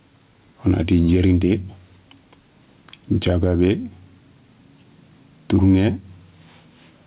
wonati djérinté, diagabé, tourηé,